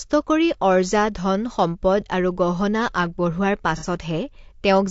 কষ্ট কৰি অৰ্জা ধন সম্পদ আৰু গহনা আগবঢ়োৱাৰ পাছতহে তেওঁক